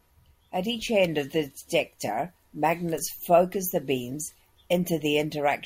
At each end of the detector magnets focus the beams into the interaction